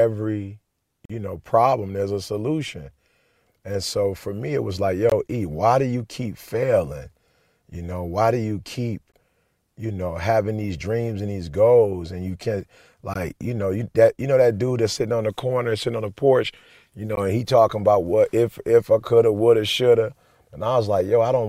every, you know, problem, there's a solution. And so for me, it was like, yo, E, why do you keep failing? You know, why do you keep, you know, having these dreams and these goals and you can't like, you know, you that you know that dude that's sitting on the corner, sitting on the porch, you know, and he talking about what if if I coulda, woulda, shoulda. And I was like, yo, I don't